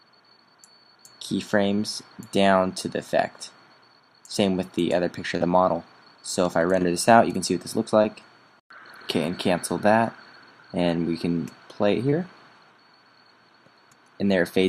Keyframes down to the effect. Same with the other picture of the model. So if I render this out, you can see what this looks like. Okay, and cancel that. And we can play it here. And there it fades